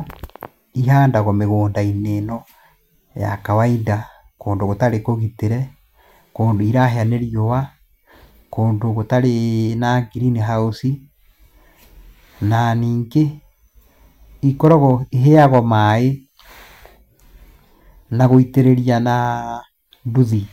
cihandagwo mĩgũnda-inĩ ĩno ya kawainda, kũndũ gũtarĩ kũgitĩre, kũndũ irahĩa nĩ riũwa. Kũndũ gũtarĩ na green house. Na ningĩ iheyagwo maĩ nagũitĩrĩria na nduthi,